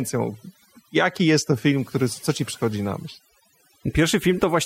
Jaki jest to film, który, co ci przychodzi na myśl? Pierwszy film to